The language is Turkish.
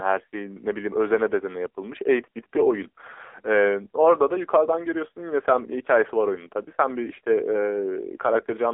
her şeyin ne bileyim özene bezene yapılmış 8-bit bir oyun. E, orada da yukarıdan görüyorsun yine sen hikayesi var oyunun tabii. Sen bir işte e, karakteri